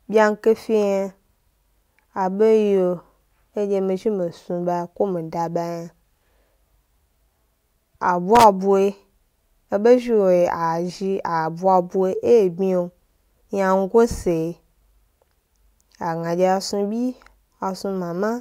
ɓyiyanke fe yna, aɓe yi lo nɗye mi ɓe mi snu ɓa ko mi da ɓa yna, a bwabwe eɓe zhi wo yi lo a zhi bwabwe zhi e ebmyi lo wyango sa yi, agna ɗye a snu ɓyi, a snu mama,